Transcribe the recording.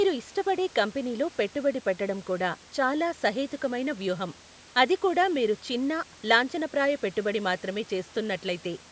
మీరు ఇష్టపడే కంపెనీలో పెట్టుబడి పెట్టడం కూడా చాలా సహేతుకమైన వ్యూహం, అది కూడా మీరు చిన్న, లాంఛనప్రాయ పెట్టుబడి మాత్రమే చేస్తున్నట్లయితే.